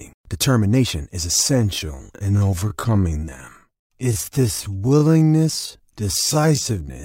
determination is essential in overcoming them. It's this willingness, decisiveness,